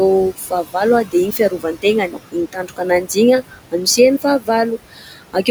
mpifahavalo anh de igny fiarovan-tegnany, iny tandroka ananjy igny a anosehany fahavalo._x000D_ Akeo